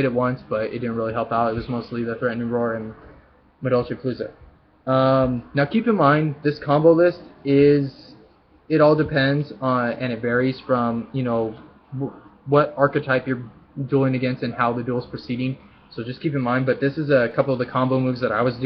it once, but it didn't really help out. It was mostly the Threatening Roar and Madolche Palooza. Um, now keep in mind, this combo list is it all depends on and it varies from you know what archetype you're dueling against and how the duel's proceeding. So just keep in mind, but this is a couple of the combo moves that I was